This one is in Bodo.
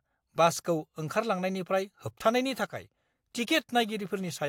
बासखौ ओंखारलांनायनिफ्राय होबथानायनि थाखाय टिकेट-नायगिरिफोरनि